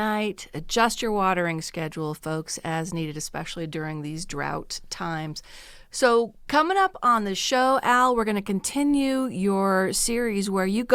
night. Adjust your watering schedule, folks, as needed, especially during these drought times. So, coming up on the show, Al, we're going to continue your series where you go